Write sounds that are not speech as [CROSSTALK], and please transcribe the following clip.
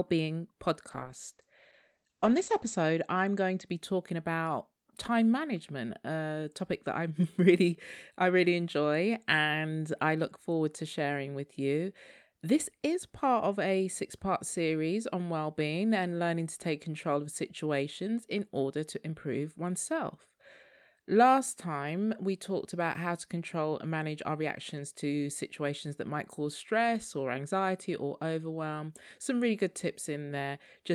Wellbeing podcast. On this episode, I'm going to be talking about time management, a topic that I'm [LAUGHS] really, I really enjoy, and I look forward to sharing with you. This is part of a six part series on well-being and learning to take control of situations in order to improve oneself. Last time, we talked about how to control and manage our reactions to situations that might cause stress or anxiety or overwhelm. Some really good tips in there